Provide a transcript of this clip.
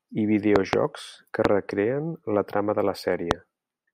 i videojocs que recreen la trama de la sèrie.